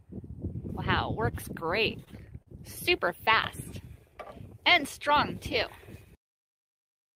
works great. Super fast and strong too.